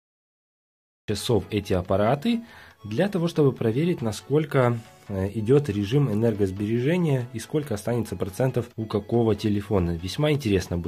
часов эти аппараты для того, чтобы проверить, насколько Э, идет режим энергосбережения и сколько останется процентов у какого телефона. Весьма интересно